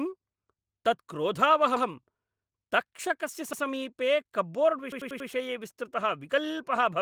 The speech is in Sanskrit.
तत् क्रोधावहम्, तक्षकस्य समीपे कप्बोर्ड्विषये विस्तृतः विकल्पः